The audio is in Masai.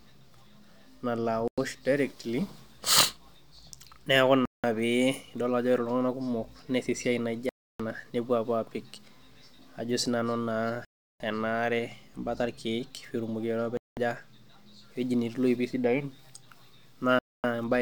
naaolo awosh directly neeku ina pee idol ajo ore iltung'anak kumok nees esiai naijio ena nepuo apuo apik ajo sinanu naa ena are embata irkeek petumoki airopija ewueji netii iloipi sidain naa embaye